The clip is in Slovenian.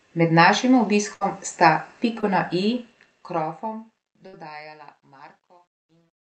Med našim obiskom sta piko na i krofom dodajala Marko in